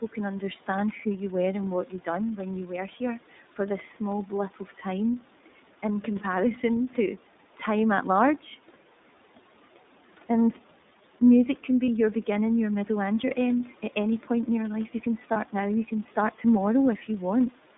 can understand who you were and what you done when you were here for this small blip of time in comparison to time at large. And music can be your beginning, your middle, and your end at any point in your life. You can start now, you can start tomorrow if you want